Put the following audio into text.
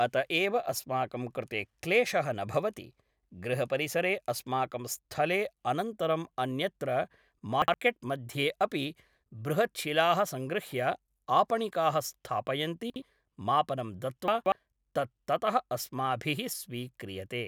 अत एव अस्माकं कृते क्लेशः न भवति गृहपरिसरे अस्माकं स्थले अनन्तरं अन्यत्र मार्केट् मध्ये अपि बृहत् शिलाः संगृह्य आपणिकाः स्थापयन्ति मापनं दत्वा तत् ततः अस्माभिः स्वीक्रियते